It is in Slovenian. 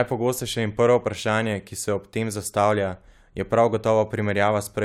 Najpogostejše in prvo vprašanje, ki se ob tem zastavlja, je prav gotovo primerjava s